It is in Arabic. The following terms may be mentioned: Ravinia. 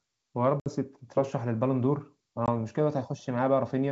هو يا رب بس يترشح للبالون دور انا المشكله دلوقتي هيخش معاه بقى رافينيا